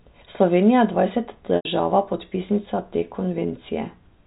Slovenija je dvajseta država podpisnica te konvencije.